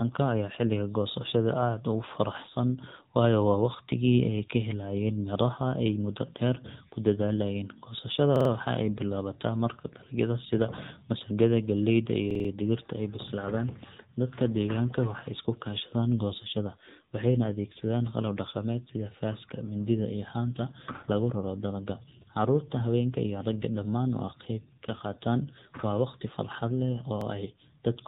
ayaa xilliga goosashada aad ugu faraxsan waayo waa waqtigii ay ka helayaan miraha ay muddo dheer ku dadaalayeen. Goosashada waxa ay bilaabataa marka dalagyada sida masagada, galleyda, iyo digirta ay bislaadaan. Dadka deegaanka waxay isu kaashadaan goosashada, waxayna adeegsadaan qalab dhaqameed sida faaska, mindida iyo haanta lagu raro dalagga. Carruurta, haweenka, iyo ragga dhammaan way ka qayb qaataan. Waa waqti farxad leh oo ay dadku